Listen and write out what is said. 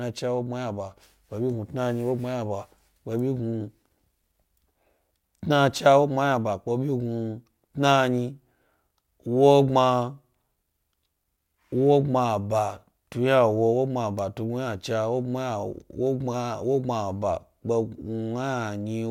wogbma ynaba tubi gnu tnanyi, wogbina ynaba pje bignu tnacha, wogbma yna ba pke bi gnu tnanyi, wwogbma-wogbma ba tuynawo, wogbma bat u gnu ynacha, wogbmayna-wogbma wogbma ba pke yna nyi,